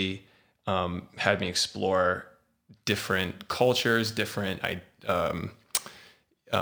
um, had me explore different cultures, different, um,